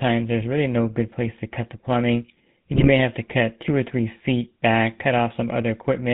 sometimes there's really no good place to cut the plumbing and you may have to cut two or three feet back, cut off some other equipment,